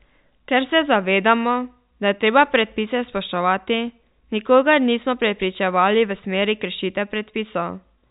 Ker se zavedamo, da je treba predpise spoštovati, nikogar nismo prepričevali v smeri kršitev predpisov.